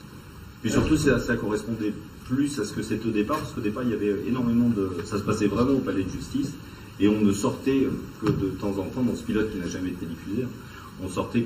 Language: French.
Puis surtout, ça, ça correspondait plus à ce que c'était au départ, parce qu'au départ, il y avait énormément de. Ça se passait vraiment au palais de justice, et on ne sortait que de temps en temps dans ce pilote qui n'a jamais été diffusé. Hein on sortait